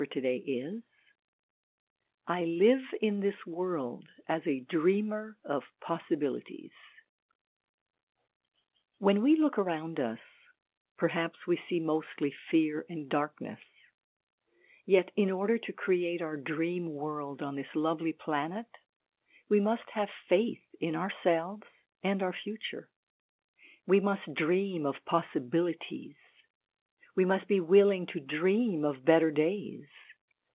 for today is I live in this world as a dreamer of possibilities. When we look around us, perhaps we see mostly fear and darkness. Yet, in order to create our dream world on this lovely planet, we must have faith in ourselves and our future. We must dream of possibilities. We must be willing to dream of better days.